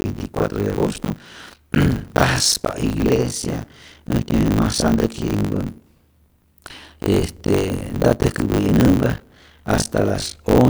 veinticuatro de agosto, tajspa iglesia äjtyä majsantäk, yänhpä este nta täjkäpäyä'nämpa hasta las